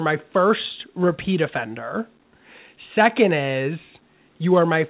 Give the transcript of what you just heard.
my first repeat offender. Second is you are my